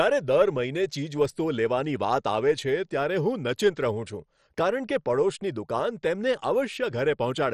જ્યારે દર મહિને ચીજવસ્તુઓ લેવાની વાત આવે છે, ત્યારે હું નચિંત રહું છું કારણ કે પડોશની દુકાન તેમને અવશ્ય ઘરે પહોંચાડે